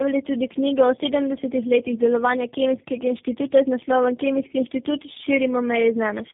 tudi knjigo o sedemdesetih letih delovanja Kemijskega inštituta z naslovom Kemijski inštitut, širimo meje znanosti.